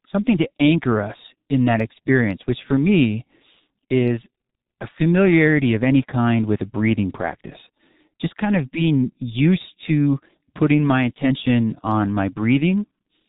something to anchor us in that experience, which for me is a familiarity of any kind with a breathing practice. Just kind of being used to putting my attention on my breathing